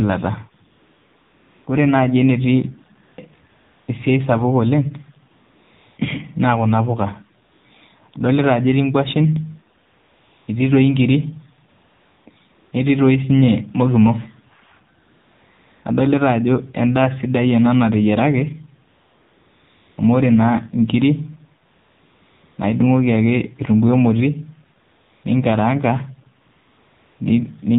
ilata ore nai enetii esiai oleng na kuna puka idolta ajo etii nkwashen etii nkirik netii sinye mokimo adolta ajo endaa sidai ena nateyiaraki amu ore nkirik na idungoki ake kitunguu nkirik ninkarangaa